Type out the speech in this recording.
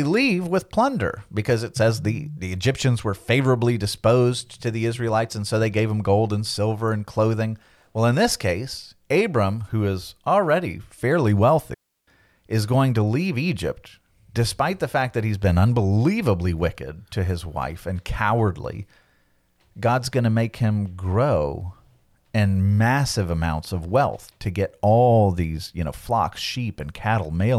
leave with plunder because it says the, the Egyptians were favorably disposed to the Israelites, and so they gave them gold and silver and clothing. Well, in this case, Abram, who is already fairly wealthy, is going to leave Egypt despite the fact that he's been unbelievably wicked to his wife and cowardly, God's going to make him grow and massive amounts of wealth to get all these, you know, flocks, sheep and cattle, male